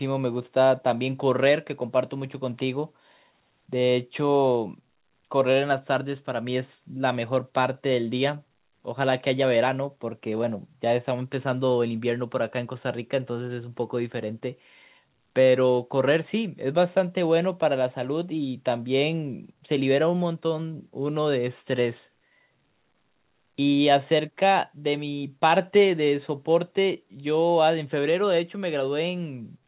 me gusta también correr, que comparto mucho contigo. De hecho, correr en las tardes para mí es la mejor parte del día. Ojalá que haya verano, porque bueno, ya estamos empezando el invierno por acá en Costa Rica, entonces es un poco diferente. Pero correr sí, es bastante bueno para la salud y también se libera un montón uno de estrés. Y acerca de mi parte de soporte, yo ah, en febrero de hecho me gradué en,